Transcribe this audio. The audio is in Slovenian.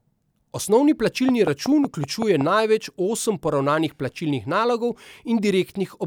Osnovni plačilni račun vključuje največ osem poravnanih plačilnih nalogov in direktnih